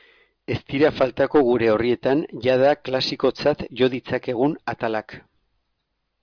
Ez dira faltako gure orrietan jada klasikotzat jo ditzakegun atalak.